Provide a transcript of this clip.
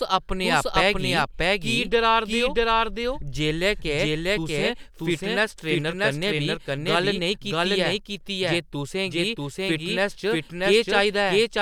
तुस अपने आपै गी की डराऽ 'रदे ओ जेल्लै के तुसें फिटनैस्स ट्रेनर कन्नै बी गल्ल नेईं कीती ऐ जे तुसें गी फिटनैस्स च केह्